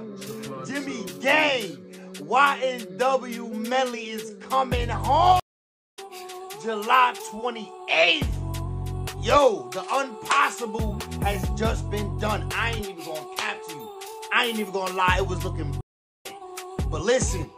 Jimmy Gang, YNW Melly is coming home July 28th. Yo, the impossible has just been done. I ain't even gonna cap you. I ain't even gonna lie, it was looking But listen,